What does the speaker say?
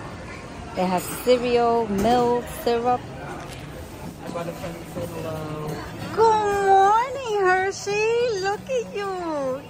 they have cereal, milk, syrup. I brought a friend to say hello. Good morning, Hershey. Look at you.